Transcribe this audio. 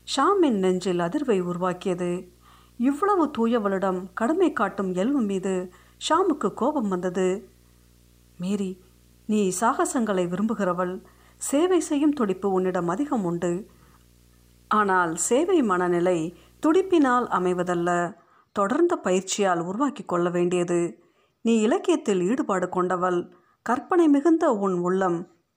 ஷாமின் நெஞ்சில் அதிர்வை உருவாக்கியது இவ்வளவு தூயவளிடம் கடமை காட்டும் எல்வு மீது ஷாமுக்கு கோபம் வந்தது மீறி நீ சாகசங்களை விரும்புகிறவள் சேவை செய்யும் துடிப்பு உன்னிடம் அதிகம் உண்டு ஆனால் சேவை மனநிலை துடிப்பினால் அமைவதல்ல தொடர்ந்த பயிற்சியால் உருவாக்கி கொள்ள வேண்டியது நீ இலக்கியத்தில் ஈடுபாடு கொண்டவள் கற்பனை மிகுந்த உன் உள்ளம்